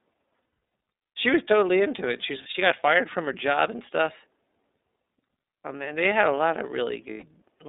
She was totally into it. She she got fired from her job and stuff. Um, and they had a lot of really good, a